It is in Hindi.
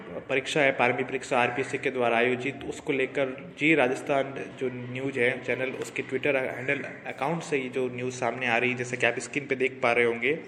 परीक्षा है बारहवीं परीक्षा आर पी सी के द्वारा आयोजित उसको लेकर जी राजस्थान जो न्यूज़ है चैनल उसके ट्विटर हैंडल अकाउंट से ही जो न्यूज़ सामने आ रही है जैसे कि आप स्क्रीन पर देख पा रहे होंगे